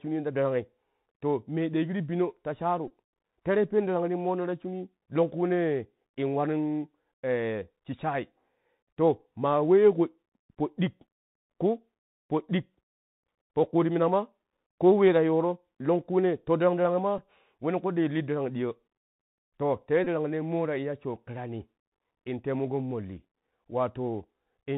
shurii darangi to me ɗii ti bino ta shaaru terei peen darang ye ti moona ta shunii longkunee in warin shik shaai to ma wee po ɗik ƙu po ɗik po kuut minama ko we ta yooro longkunee to darang darangi ma woni koɗɗi ti li darang ɗiyoo to terei darangnee mo ta iya show ƙirani in taimaƙo molli wata